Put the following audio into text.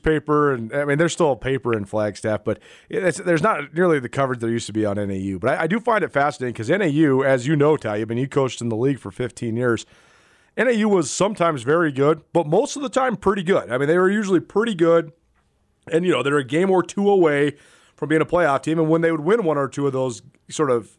newspaper, and I mean, there's still a paper in Flagstaff, but there's not nearly the coverage there used to be on NAU. But I, I do find it fascinating because NAU, as you know, Ty, I mean, you coached in the league for 15 years. NAU was sometimes very good, but most of the time pretty good. I mean, they were usually pretty good, and you know, they're a game or two away from being a playoff team. And when they would win one or two of those sort of